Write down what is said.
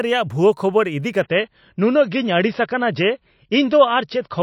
ᱨᱮᱭᱟᱜ ᱵᱷᱩᱣᱟᱹ ᱠᱷᱚᱵᱚᱨ ᱤᱫᱤ ᱠᱟᱛᱮ ᱱᱩᱱᱟᱹᱜ ᱜᱤᱧ ᱟᱹᱲᱤᱥ ᱟᱠᱟᱱᱟ ᱡᱮ ᱤᱧᱫᱚ ᱟᱨ ᱪᱮᱫ